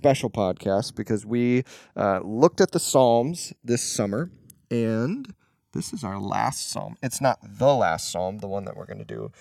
special podcast because we uh, looked at the Psalms this summer, and this is our last Psalm. It's not the last Psalm, the one that we're going to do.